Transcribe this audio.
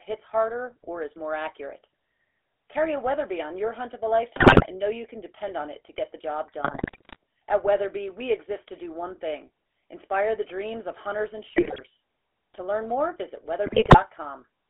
hits harder, or is more accurate. Carry a Weatherby on your hunt of a lifetime and know you can depend on it to get the job done. At Weatherby, we exist to do one thing inspire the dreams of hunters and shooters. To learn more, visit weatherby.com.